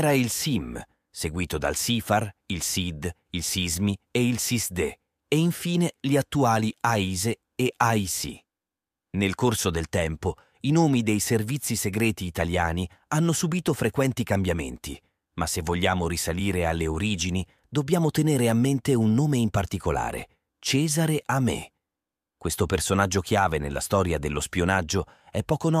il SIM, seguito dal SIFAR, il SID, il SISMI e il SISDE, e infine gli attuali AISE e AISI. Nel corso del tempo, i nomi dei servizi segreti italiani hanno subito frequenti cambiamenti, ma se vogliamo risalire alle origini, dobbiamo tenere a mente un nome in particolare, Cesare Amè. Questo personaggio chiave nella storia dello spionaggio è poco